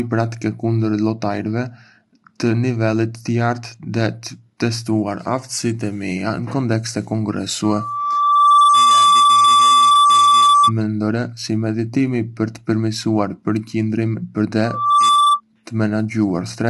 praktike kundër lojtarëve të nivelit të lartë dhe për të testuar aftësitë e mia në kontekste konkurruese. Edhé, do të integroja një stërvitje mendore si meditimi për të përmirësuar përqendrimin dhe për të menaxhuar